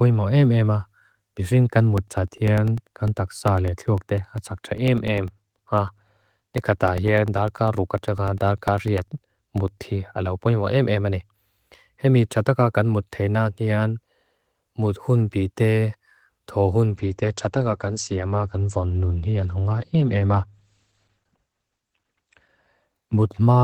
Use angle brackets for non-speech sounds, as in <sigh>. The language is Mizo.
laupoimua em ema. <hesitation> Bixin kan mūt ṭhātien kan taksaa le thiuak te. Atsakcha em em. Ha. Ni kataa yen dharka rukacaka dharka riet mūti alaupoimua em ema ne. <hesitation> Hemi chataka kan mūt teinatian. <hesitation> Mūt hūn pite. Tho hūn pite. Chataka kan siema kan fon nun. Hian honga em ema. <hesitation> Mūt mā